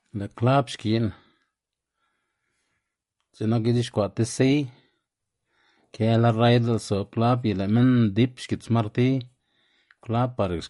Lë' kwlab xki'n x̱i'k nak ix̱uxkwa' ti siy, këla ray di't sob kwlab y lë minn ndip xgits martiy kwlay para ke